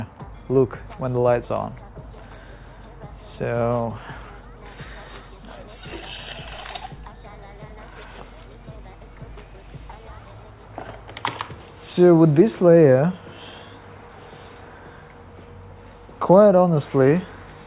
look when the light's on. So, let's see. So with this layer, Quite honestly,